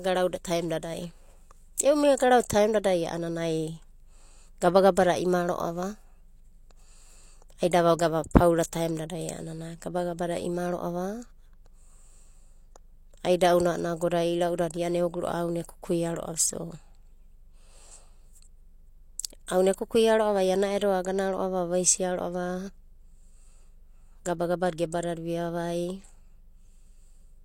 miagarau da taemdadai a'anai gebagebada a ima ro'ava ai da vaga vapaura taemdadai a'ana gabagabada a ima ro'ava, aida'una a'anai ianana agoda ira'udada iana eoguro'a auna ekukuia ro'ava. Ai ana eda agana avaisia ro'ava gababagada gebadada vivavai,